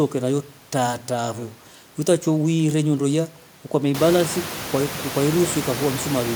ukera yo tata vo mtachuwire nyundo ya ukwa mebalasi kwaio kukwa yuruswika vua msumarule